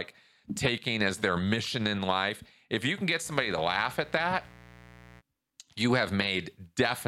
taking as their mission in life, if you can get somebody to laugh at that, you have made definite